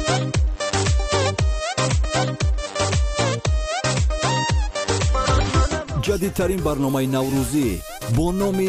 ҷадидтарин барномаи наврӯзӣ бо номи